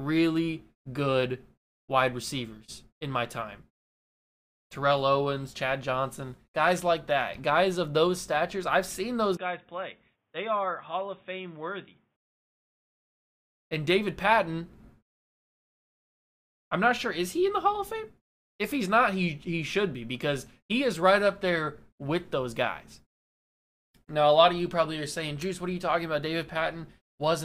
really good wide receivers in my time. Terrell Owens, Chad Johnson, guys like that, guys of those statures. I've seen those guys play. They are Hall of Fame worthy. And David Patten, I'm not sure, is he in the Hall of Fame? If he's not, he, he should be because he is right up there with those guys. Now, a lot of you probably are saying, Juice, what are you talking about? David Patten wasn't